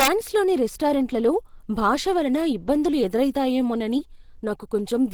ఫ్రాన్స్లోని రెస్టారెంట్లలో భాష వలన ఇబ్బందులు ఎదురైతాయేమోనని నాకు కొంచెం